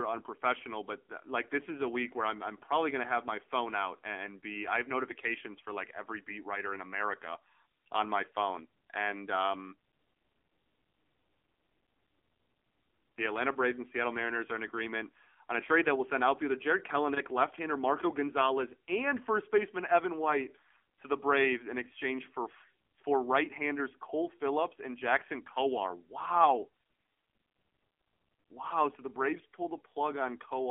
or unprofessional, but th- uh, like this is a week where I'm I'm probably gonna have my phone out and be I have notifications for like every beat writer in America on my phone, and um, the Atlanta Braves and Seattle Mariners are in agreement on a trade that will send outfielder Jarred Kelenic, left-hander Marco Gonzalez, and first baseman Evan White to the Braves in exchange for for right-handers Cole Phillips and Jackson Kowar. Wow. Wow. So the Braves pull the plug on Kowar.